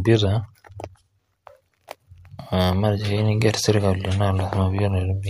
ekompita, matejo keu niger sirkali, na lasima piyiolo aitumia